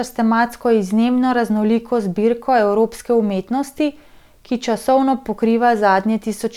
s tematsko izjemno raznoliko zbirko evropske umetnosti, ki časovno pokriva zadnje